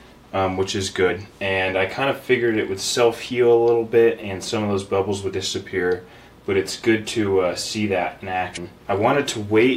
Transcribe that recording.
um, which is good. And I kind of figured it would self-heal a little bit and some of those bubbles would disappear, but it's good to uh, see that in action. I wanted to wait